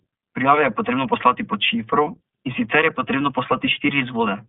prijave je potrebno poslati pod šifro, in sicer je potrebno poslati štiri izvode.